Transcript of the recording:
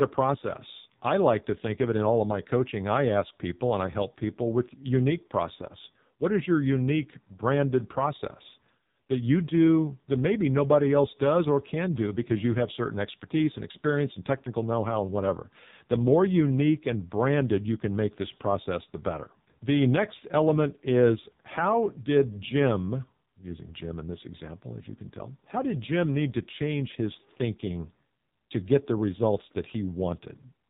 a process. I like to think of it in all of my coaching. I ask people and I help people with unique process. What is your unique branded process that you do that maybe nobody else does or can do because you have certain expertise and experience and technical know how and whatever? The more unique and branded you can make this process, the better. The next element is how did Jim using Jim in this example, as you can tell. How did Jim need to change his thinking to get the results that he wanted?